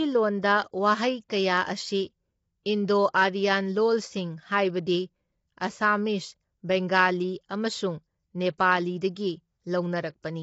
ꯂꯣꯟꯗ ꯋꯥꯍꯩ ꯀꯌꯥ ꯑꯁꯤ ꯏꯟꯗꯣ ꯑꯥꯔꯤꯌꯥꯟ ꯂꯣꯜꯁꯤꯡ ꯍꯥꯏꯕꯗꯤ ꯑꯁꯥꯃꯤꯖ, ꯕꯦꯡꯒꯂꯤ ꯑꯃꯁꯨꯡ ꯅꯦꯄꯥꯂꯤꯗꯒꯤ ꯂꯧꯅꯔꯛꯄꯅꯤ꯫